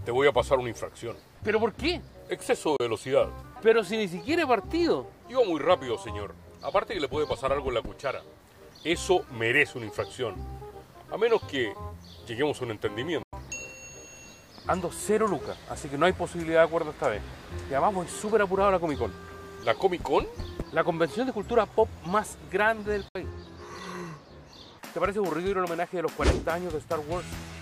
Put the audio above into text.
Te voy a pasar una infracción. ¿Pero por qué? Exceso de velocidad. Pero si ni siquiera he partido. Iba muy rápido, señor. Aparte que le puede pasar algo en la cuchara. Eso merece una infracción. A menos que lleguemos a un entendimiento. Ando cero lucas, así que no hay posibilidad de acuerdo esta vez. Y además voy súper apurado a la Comic Con. ¿La Comic Con? La convención de cultura pop más grande del país. ¿Te parece aburrido ir un homenaje de los 40 años de Star Wars?